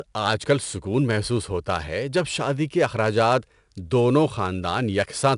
آج کل سکون محسوس ہوتا ہے جب شادی کے اخراجات دونوں خاندان یکساں